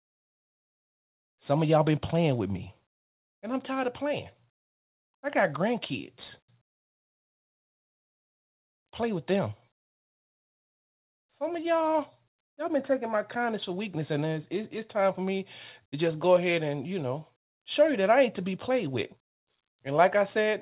Some of y'all been playing with me, and I'm tired of playing. I got grandkids. Play with them. Some of y'all, y'all been taking my kindness for weakness, and it's, it's, it's time for me to just go ahead and you know show you that I ain't to be played with. And like I said